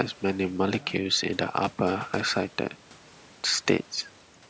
has many molecules in the upper excited states.